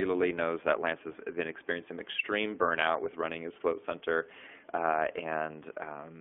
regularly knows that Lance has been experiencing extreme burnout with running his float center, uh, and um,